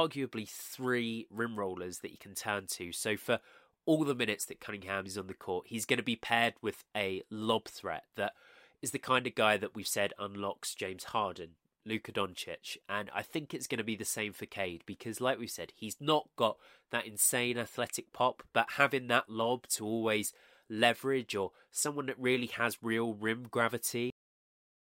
arguably three rim rollers that he can turn to. So for all the minutes that Cunningham is on the court, he's going to be paired with a lob threat that is the kind of guy that we've said unlocks James Harden, Luka Doncic, and I think it's going to be the same for Cade because, like we said, he's not got that insane athletic pop, but having that lob to always leverage or someone that really has real rim gravity, it's